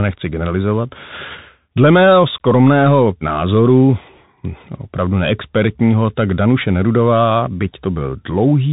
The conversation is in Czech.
nechci generalizovat. Dle mého skromného názoru opravdu neexpertního, tak Danuše Nerudová, byť to byl dlouhý